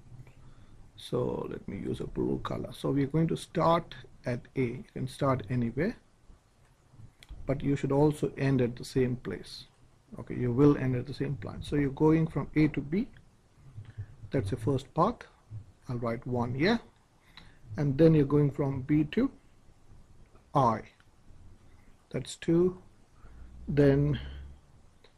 so let me use a blue color so we're going to start at a you can start anywhere but you should also end at the same place okay you will end at the same place. so you're going from a to b that's the first path I'll write one here and then you're going from b to i that's two then